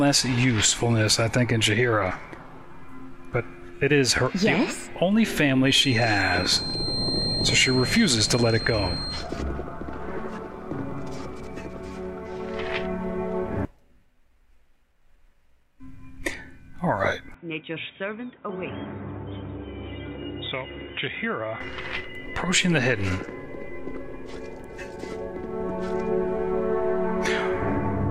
less usefulness, I think, in Jaheira, But it is her yes? only family she has, so she refuses to let it go. All right. Nature's servant awaits. So, Jaheira, approaching the hidden,